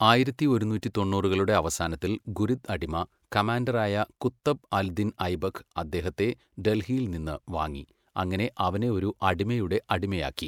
ആയിരത്തി ഒരുന്നൂറ്റി തൊണ്ണൂറുകളുടെ അവസാനത്തിൽ, ഗുരിദ് അടിമ കമാൻഡറായ കുത്തബ് അൽ ദിൻ ഐബക്ക് അദ്ദേഹത്തെ ഡൽഹിയിൽ നിന്ന് വാങ്ങി, അങ്ങനെ അവനെ ഒരു അടിമയുടെ അടിമയാക്കി.